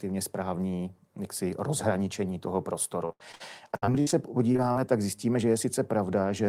správní jaksi rozhraničení toho prostoru. A tam, když se podíváme, tak zjistíme, že je sice pravda, že